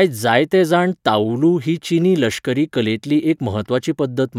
आयज जायते जाण ताऊलू ही चीनी लश्करी कलेंतली एक म्हत्वाची पद्दत